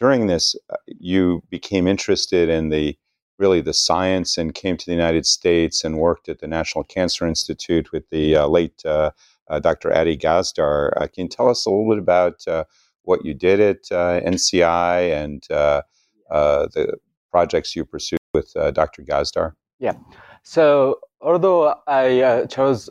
during this, uh, you became interested in the really the science and came to the United States and worked at the National Cancer Institute with the uh, late uh, uh, Dr. Adi Gazdar. Uh, can you tell us a little bit about what you did at uh, NCI and uh, uh, the projects you pursued with uh, Dr. Gazdar? Yeah. So although I chose